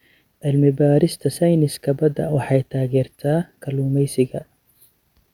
Cilmi-baarista sayniska badda waxay taageertaa kalluumeysiga.